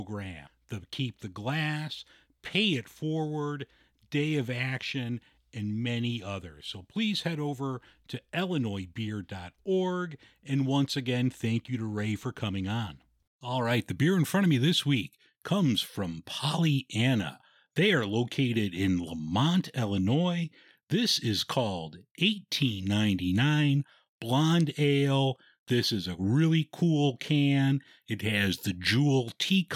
program, the Keep the Glass, Pay It Forward, Day of Action, and many others. So please head over to illinoisbeer.org. And once again, thank you to Ray for coming on. All right, the beer in front of me this week comes from Pollyanna. They are located in Lemont, Illinois. This is called 1899 Blonde Ale. This is a really cool can. It has the Jewel Tea